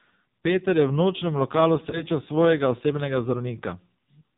Peter je v nočnem lokalu srečal svojega osebnega zdravnika.